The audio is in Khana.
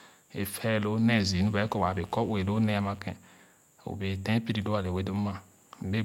efɛɛlor ne zü ba kɔ waa wɛɛ kɔ ue loo nee ama ken o bee ten piro loo ale o bee doo ana m bee